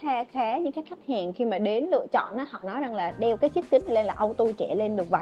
kha khá những các khách hàng khi mà đến lựa chọn nó họ nói rằng là đeo cái chiếc kính lên là auto trẻ lên được vài